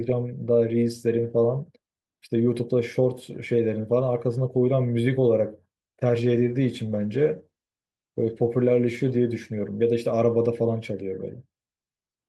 Instagram'da Reels'lerin falan işte YouTube'da short şeylerin falan arkasına koyulan müzik olarak tercih edildiği için bence böyle popülerleşiyor diye düşünüyorum. Ya da işte arabada falan çalıyor böyle.